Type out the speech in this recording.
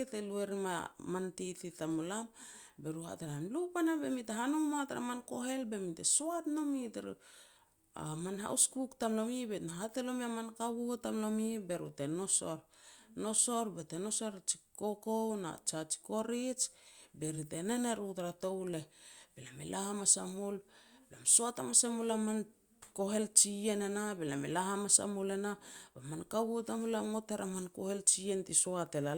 keh lu e rim a man tete tamulam." Be ru hat er elam, "Lu pan am be mi te hanong moa tar man kohel, be mi te soat nomi tar a min haus kuk tamlomi, bet na hat lomi a man kaua tamlomi be ru te nous or, nous or bete nous er ji koukou na jia korij, be ri te nen eru tara touleh." Be lam e la hamas a mul, be lam soat hamas e mul a man kohel jiien e nah, be lam e la hamas a mul e nah, ba man kaua tamulam i ngot er a man kohel jiien te soat el a